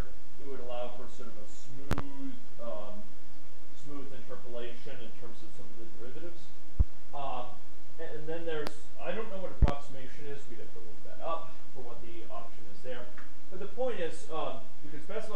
it would allow for sort of a smooth, um, smooth interpolation in terms of some of the derivatives. Uh, um, and, and then there's, I don't know what approximation is, we'd have to look that up for what the option is there. But the point is, um, you can specify